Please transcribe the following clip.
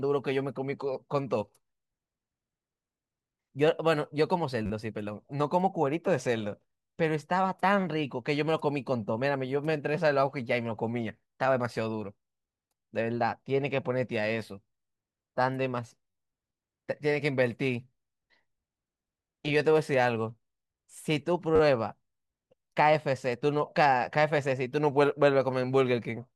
duro que yo me comí co- con todo. Yo, bueno, yo como cerdo, sí, perdón. No como cuerito de cerdo. Pero estaba tan rico que yo me lo comí con todo. Mírame, yo me entré al ojo y ya y me lo comía. Estaba demasiado duro. De verdad, tienes que ponerte a eso. Tan demasiado. Tienes que invertir. Y yo te voy a decir algo. Si tú pruebas. K F C, tú no, K- KFC, si tú no vuel- vuelves a comer en Burger King,